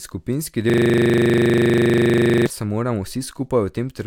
skupinski del kar se moramo vsi skupaj v tem